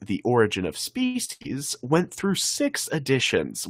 "The Origin of Species" went through six editions